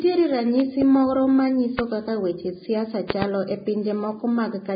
ranyisi moro manyiso kaka weche siasa chalo e pinje mamoko